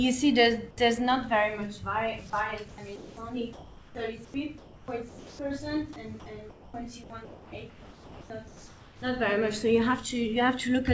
see there's, there's not very much vari variance. I mean, only 33.6% and, and 21.8%. It's not, not very much. So you have to, you have to look a